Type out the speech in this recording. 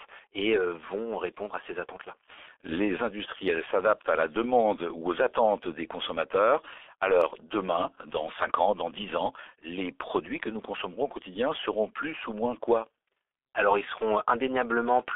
et vont répondre à ces attentes-là. Les industriels s'adaptent à la demande ou aux attentes des consommateurs. Alors demain, dans 5 ans, dans 10 ans, les produits que nous consommerons au quotidien seront plus ou moins quoi alors ils seront indéniablement plus